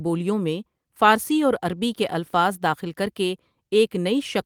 بولیوں میں فارسی اور عربی کے الفاظ داخل کرکے ایک نئی